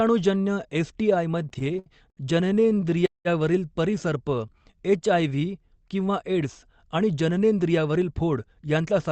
विषाणूजन्य एसटीआयमध्ये जननेंद्रियावरील परिसर्प, एचआयव्ही किंवा एड्स आणि जननेंद्रियावरील फोड यांचा